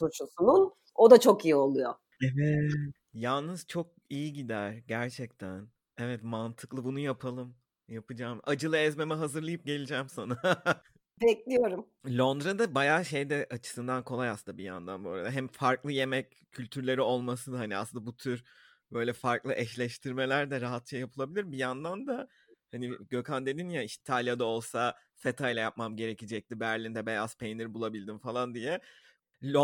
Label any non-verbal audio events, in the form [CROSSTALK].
turşusunun o da çok iyi oluyor. Evet. Yalnız çok iyi gider gerçekten. Evet mantıklı bunu yapalım. Yapacağım. Acılı ezmeme hazırlayıp geleceğim sana. [LAUGHS] Bekliyorum. Londra'da bayağı şeyde açısından kolay aslında bir yandan bu arada. Hem farklı yemek kültürleri olması da hani aslında bu tür böyle farklı eşleştirmeler de rahatça yapılabilir. Bir yandan da hani Gökhan dedin ya İtalya'da olsa feta ile yapmam gerekecekti. Berlin'de beyaz peynir bulabildim falan diye.